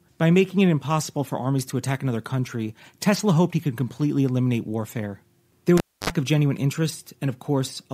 By making it impossible for armies to attack another country, Tesla hoped he could completely eliminate warfare. There lack of genuine interest, and of course, a